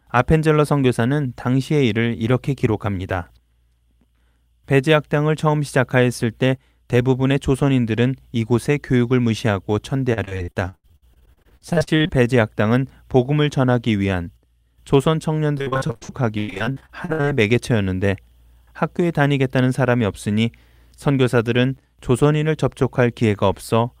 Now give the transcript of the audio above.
아펜젤러 선교사는 당시의 일을 이렇게 기록합니다. 배제학당을 처음 시작하였을 때 대부분의 조선인들은 이곳의 교육을 무시하고 천대하려 했다. 사실 배제학당은 복음을 전하기 위한 조선 청년들과 접촉하기 위한 하나의 매개체였는데 학교에 다니겠다는 사람이 없으니 선교사들은 조선인을 접촉할 기회가 없어